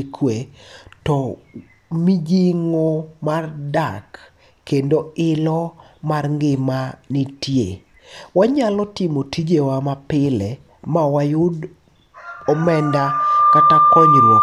kue to mijing'o mar dak kendo ilo mar ngima nitie. Wanyalo timo tijewa mapile ma wayud omenda kata konyruok